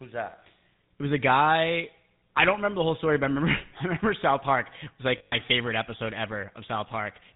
Who's that? It was a guy. I don't remember the whole story, but I remember, I remember South Park it was like favorite episode ever of South Park.